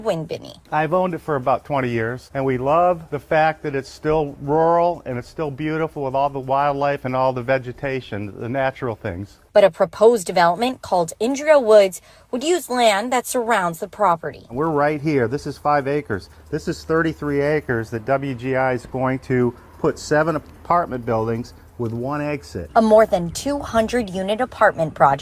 Edwin Binney. I've owned it for about 20 years, and we love the fact that it's still rural and it's still beautiful with all the wildlife and all the vegetation, the natural things. But a proposed development called Indrio Woods would use land that surrounds the property. We're right here. This is five acres. This is 33 acres that WGI is going to put seven apartment buildings with one exit. A more than 200 unit apartment project